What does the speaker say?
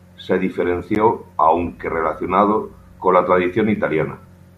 se diferenció, aunque relacionado, con la tradición italiana.